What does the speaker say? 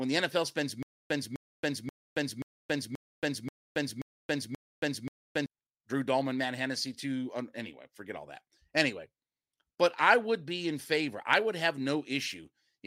when the NFL spends Drew Dolman, Matt Hennessy, too. Um, anyway, forget all that. Anyway, but I would be in favor. I would have no issue